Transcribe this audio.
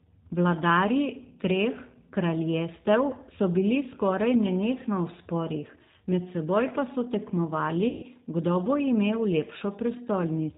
Vladarji treh kraljestev so bili skoraj nenehno v sporih, med seboj pa so tekmovali, kdo bo imel lepšo prestolnico.